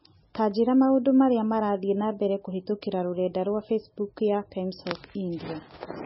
ta njĩĩra maũndũ marĩa marathiĩ na mberekũhītũkīra rũrenda rũa facebook ya Times of India